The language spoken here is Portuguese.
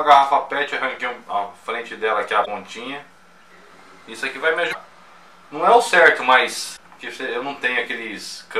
garrafa PET, arranquei a frente dela aqui, a pontinha. Isso aqui vai me ajudar. Não é o certo, mas que eu não tenho aqueles